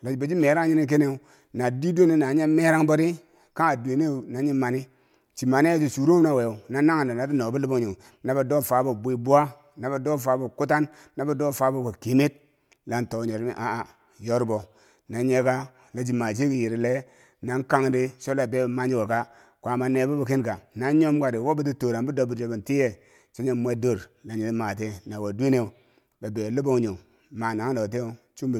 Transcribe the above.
la bochi merannyinen keneu na diye duwe neu na nye meran bori kanye duwe neu no nye mani chima niyeu chichorong na weu no nanghen do no ki nobo labangjong no bo do fabub bwi buwa na bado fabub kutan no bo do fabub ki kemer lanto nyori mi ha- ha nyarbo na nyeka lachima cheki yirille non kang di cho la be bi man chuko ka kwaama nebbo kenka na nyamka dii who boo kitoranghen bidob bidob cho tiye bumwer dor na bo matiye na wo duwene bibeyo labangjongheu ma nanghen do wo tiye chum